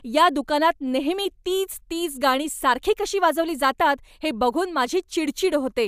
या दुकानात नेहेमी तीच तीच गाणी सारखी कशी वाजवली जातात हे बघून माझी चिडचीड होते.